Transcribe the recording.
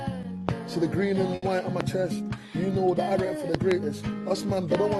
For the green and white on my chest. You know that I rap for the greatest. Us man, they the one